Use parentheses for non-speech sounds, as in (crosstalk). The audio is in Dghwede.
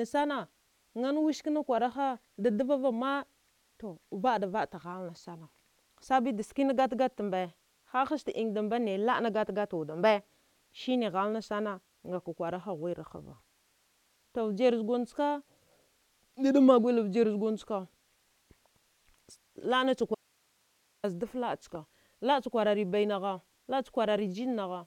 hinasana ngan wiskna kwaraha da dva vama to vaədavaəta ghalnasana sabida skina gatgattamba hahasta ingaba nai skina gatagatta wudambe sine ghalna sana ngakakwaraha ghuwirra hava to vjir zgwan chka dadamaguila vjir zgun chka (hesitation) laənacha azdaf naəchka laəcha kwarari bainagha laəcha kwarari jijnagha.